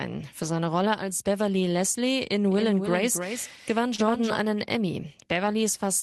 sein. Für seine Rolle als Beverly Leslie in Will and Grace gewann Jordan einen Emmy. Beverly ist fast